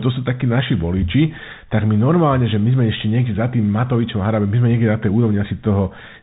to sú takí naši voliči, tak my normálne, že my sme ešte niekde za tým Matovičom Harabem, my sme niekde na tej úrovni asi toho,